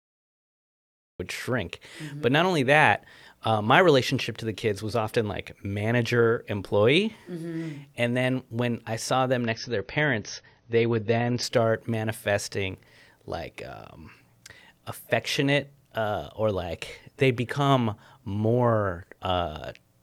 on would shrink. Mm-hmm. But not only that, uh, my relationship to the kids was often like manager employee. Mm-hmm. And then when I saw them next to their parents, they would then start manifesting like um, affectionate uh, or like they become more uh,